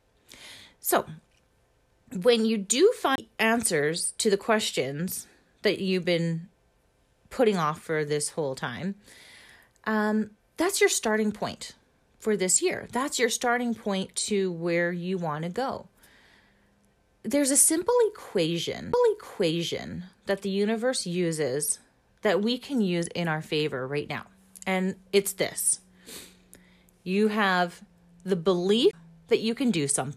So when you do find the answers to the questions that you've been putting off for this whole time, um, that's your starting point for this year. That's your starting point to where you want to go. There's a simple equation that the universe uses that we can use in our favor right now. And it's this you have the belief that you can do something,